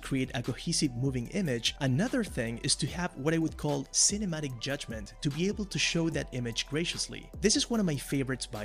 create a cohesive moving image, another thing is to have what I would call cinematic judgment to be able to show that image graciously. This is one of my favorites by